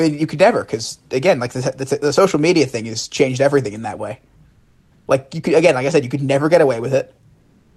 mean, you could never, because again, like the, the, the, social media thing has changed everything in that way. Like you could again, like I said, you could never get away with it.